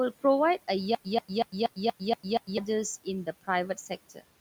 will provide a yardstick charges in the private sector